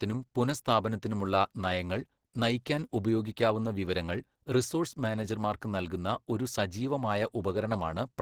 പുനഃസ്ഥാപനത്തിനുമുള്ള നയങ്ങൾ നയിക്കാൻ ഉപയോഗിക്കാവുന്ന വിവരങ്ങൾ റിസോഴ്സ് മാനേജർമാർക്ക് നൽകുന്ന ഒരു സജീവമായ ഉപകരണമാണ്